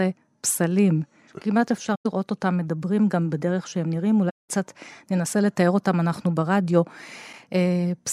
פסלים. כמעט אפשר לראות אותם מדברים גם בדרך שהם נראים, אולי קצת ננסה לתאר אותם אנחנו ברדיו. אה,